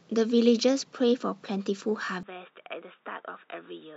the villagers pray for plentiful harvest at the start of every year